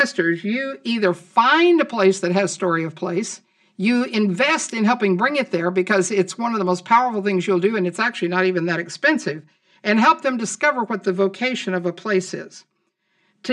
investors, you either find a place that has story of place you invest in helping bring it there because it's one of the most powerful things you'll do, and it's actually not even that expensive, and help them discover what the vocation of a place is.